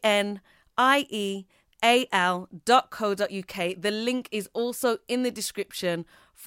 N I E al.co.uk. The link is also in the description